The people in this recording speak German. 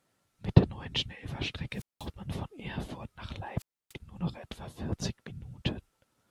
Mit der neuen Schnellfahrstrecke man von Erfurt nach Leipzig nur noch etwa vierzig Minuten